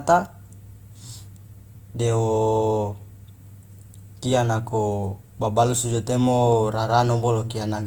deo kia nako babalusu jo temo rarano bolo kia naga